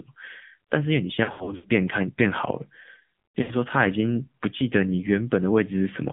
么。但是因为你现在活动都变开变好了，变说他已经不记得你原本的位置是什么，